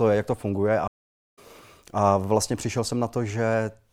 to je, jak to funguje a a vlastně přišel jsem na to, že